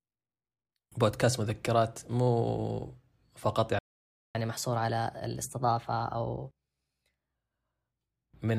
بودكاست مذكرات مو فقط يعني محصور على الاستضافة أو من